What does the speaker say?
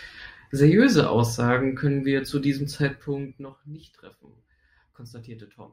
Seriöse Aussagen können wir zu diesem Zeitpunkt noch nicht treffen, konstatierte Tom.